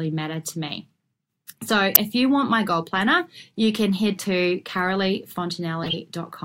matter to me. So if you want my goal planner, you can head to caroleefontanelli.com